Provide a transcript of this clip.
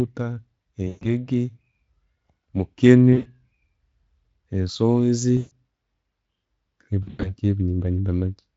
engeege, mukeene, ensonzi, ebiika nkebyo nimba nembimanya.